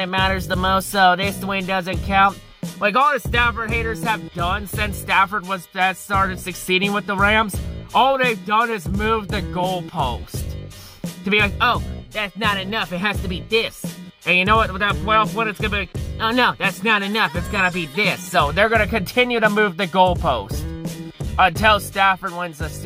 it matters the most, so this win doesn't count. Like all the Stafford haters have done since Stafford was that started succeeding with the Rams, all they've done is move the goalpost. To be like, oh, that's not enough, it has to be this. And you know what, Well, that it's gonna be oh no, that's not enough, it's gonna be this. So they're gonna continue to move the goalpost until Stafford wins the